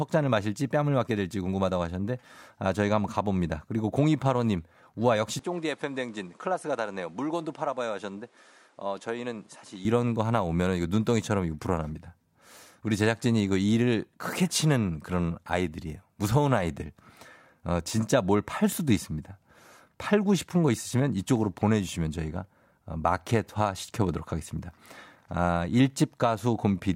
잔을 마실지 뺨을 맞게 될지 궁금하다고 하셨는데 아, 저희가 한번 가봅니다. 그리고 0285님 우와 역시 쫑디 FM 댕진 클래스가 다르네요. 물건도 팔아봐요 하셨는데 어, 저희는 사실 이런 거 하나 오면은 이거 눈덩이처럼 이거 불안합니다. 우리 제작진이 이거 일을 크게 치는 그런 아이들이에요. 무서운 아이들. 어, 진짜 뭘 팔 수도 있습니다. 팔고 싶은 거 있으시면 이쪽으로 보내주시면 저희가 어, 마켓화 시켜보도록 하겠습니다. 아, 일집 가수 곰피디.